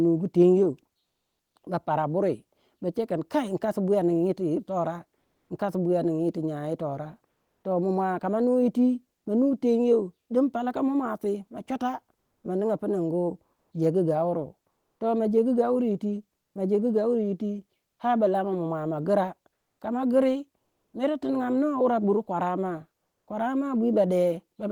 nugu tengyou ba parar buri ba che kin kai inkasi buya ningi yir ti nyai yito ra, inkasi buya ningi yir tu nyai yito ra, toh mua ma ka ma ningi yiti manu tengyou digin palaa moh muasi ma chwata ma ninga pu ningu jegu gauru. Toh ma jegu gauru yiti, ma jegu gauru yiti ar ba lan moh mua ma gira, kama giri mere ti ningamano wurei twi kwara ma, kwara ma bwi ba